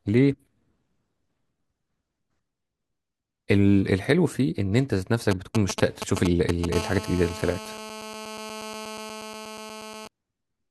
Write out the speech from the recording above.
ليه ال- الحلو فيه ان انت ذات نفسك بتكون مشتاق تشوف ال- ال- الحاجات الجديده اللي طلعت